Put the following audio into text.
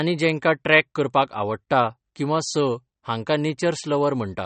आनी जेंकां ट्रॅक करपाक आवडटा किंवा स हांकां नेचर्स लव्हर म्हणटा.